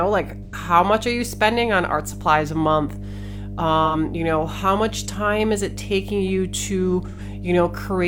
like how much are you spending on art supplies a month um, you know, how much time is it taking you to, you know, create